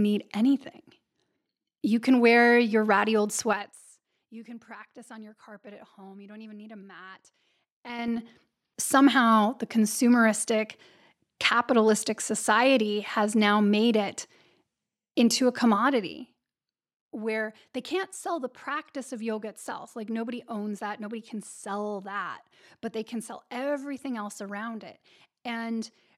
need anything. You can wear your ratty old sweats. You can practice on your carpet at home. You don't even need a mat. And somehow the consumeristic, capitalistic society has now made it into a commodity where they can't sell the practice of yoga itself. Like nobody owns that, nobody can sell that, but they can sell everything else around it. And